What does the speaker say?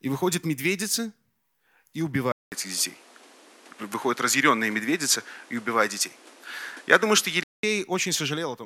и выходит медведица и убивает этих детей. Выходит разъяренная медведица и убивает детей. Я думаю, что Елисей очень сожалел о том,